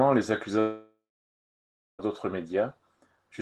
les accusations d'autres médias,